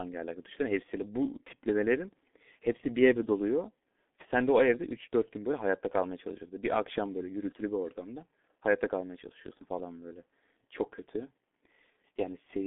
geldi. Düşünsene hepsiyle bu tiplemelerin hepsi bir eve doluyor. Sen de o evde 3-4 gün böyle hayatta kalmaya çalışıyorsun. Bir akşam böyle gürültülü bir ortamda hayatta kalmaya çalışıyorsun falan böyle. Çok kötü yani